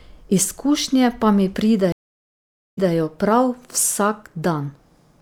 Izkušnje pa mi pridejo prav vsak dan.